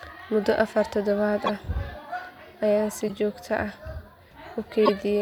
muddo afar toddobaad ah ayaan si joogto ah u kaydiyay